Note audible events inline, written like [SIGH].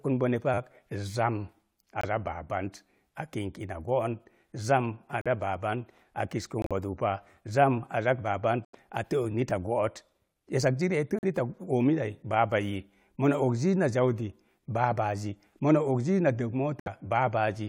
pak, zam aza baa bant, a kink ina go'on, zam aza baa bant a kiskən woduupa, zam aza baa bant a tə'ək neta go'ot. Esak ziriya itə nita omitai, baabaiyi, mona og ziiz na [UNINTELLIGIBLE] baaɓaazi, mona og ziiz na dəg moota baabaazi,